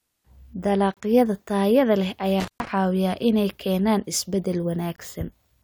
Dalagyada tayada leh ayaa caawiya inay keenaan isbeddel wanaagsan.